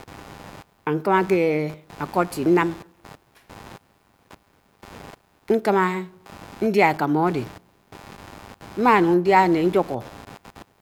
àkamáke ako̱ti ñnam, ñkamã ñdia ãkamu ãde m̃maluñg ñdia nñe ajuko̱,